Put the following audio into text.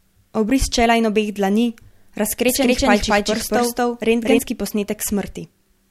Obris čela in obeh dlani, razkrečenih pajčjih prstov, rentgenski posnetek smrti.